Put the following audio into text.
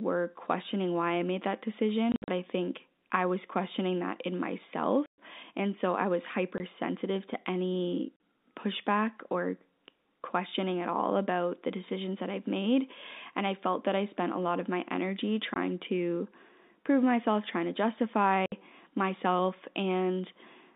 were questioning why I made that decision, but I think I was questioning that in myself. And so I was hypersensitive to any pushback or questioning at all about the decisions that I've made. And I felt that I spent a lot of my energy trying to prove myself, trying to justify myself. And